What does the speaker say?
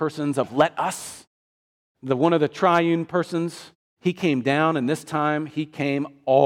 persons of let us, the one of the triune persons, he came down, and this time he came all